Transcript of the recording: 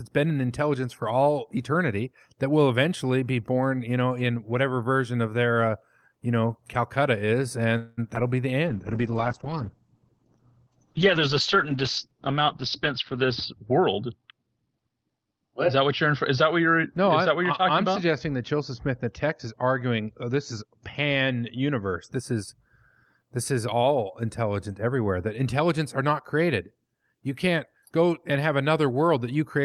that's been an intelligence for all eternity that will eventually be born, you know, in whatever version of their, uh, you know, Calcutta is, and that'll be the end. That'll be the last one. Yeah, there's a certain dis- amount dispensed for this world what? Is that what you're in for? Is that what you're? No, is I, that what you're talking I'm about? I'm suggesting that Joseph Smith the text is arguing. Oh, this is pan universe. This is, this is all intelligent everywhere. That intelligence are not created. You can't go and have another world that you create